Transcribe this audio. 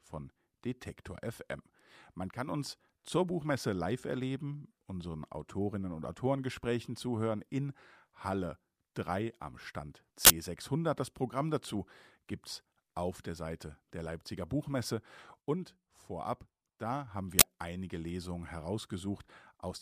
von Detektor FM. Man kann uns zur Buchmesse live erleben, unseren Autorinnen und Autorengesprächen zuhören in Halle 3 am Stand C600. Das Programm dazu gibt's auf der Seite der Leipziger Buchmesse und vorab da haben wir einige Lesungen herausgesucht aus